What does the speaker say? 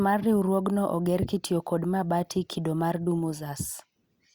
mar riwruogno oger kitiyo kod mabati kido mar dumuzas